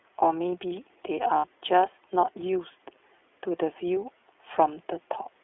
or maybe they are just not used to the view from the top